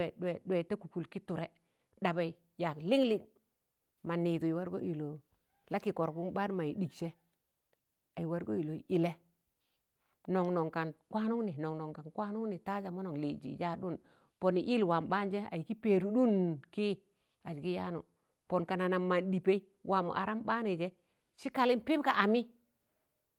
ḍwẹ ɗeẹ ta kụkụl kị tụrẹ ɗabẹị yaag Lịṇ Lịṇ ma nịịdụ ịz wịLọ Lakịkọrkụm ɓ̣aan maị ɗịksẹ aị wargọ ịLọ ịlẹ nọṇ nọṇ kan kwanunyi nọn nọṇ kan kwanunyi taja mọnọṇ Lịzsị is yaadụn pọn ịs yịl waam ɓaanjẹ aịgị pẹrụdụn kịị az gị yaanụ pọn kana na man ɗịpẹị waamọ-aram ɓaanụịjẹ sị kalịn pịp ga amị